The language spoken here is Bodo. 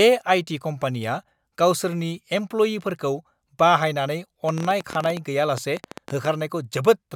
आइ.टि.कम्पानिया गावसोरनि एमप्ल'यिफोरखौ बाहायनानै अन्नाय-खान्नाय गैयालासे होखारनायखौ जोबोद